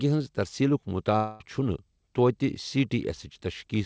ہنٛز ترسیلُک مطالعہٕ چھُنہٕ تۄتہِ سی ٹی ایسٕچ تشخیٖص